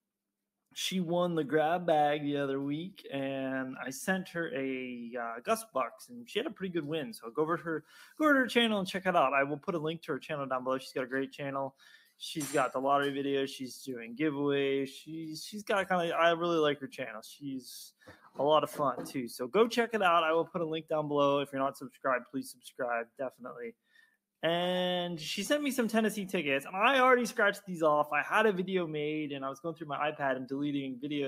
She won the grab bag the other week, and I sent her a uh, Gust box, and she had a pretty good win. So go over to her, go over to her channel and check it out. I will put a link to her channel down below. She's got a great channel she's got the lottery videos. She's doing giveaways. She's she's got kind of. I really like her channel. She's a lot of fun too. So go check it out. I will put a link down below. If you're not subscribed, please subscribe. Definitely and she sent me some Tennessee tickets. And I already scratched these off. I had a video made, and I was going through my iPad and deleting videos